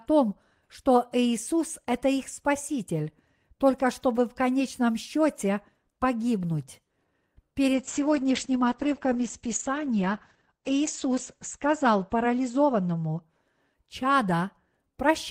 том, что Иисус – это их Спаситель, только чтобы в конечном счете погибнуть. Перед сегодняшним отрывком из Писания – Иисус сказал парализованному, «Чада,